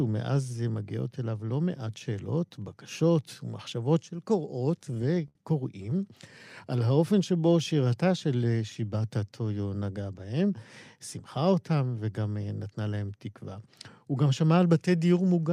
ומאז מגיעות אליו לא מעט שאלות, בקשות ומחשבות של קוראות וקוראים, על האופן שבו שירתה של אה, שיבת הטויו נגעה בהם, שמחה אותם וגם אה, נתנה להם תקווה. הוא גם שמע על בתי דיור